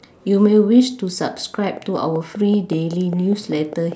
you may wish to subscribe to our free daily newsletter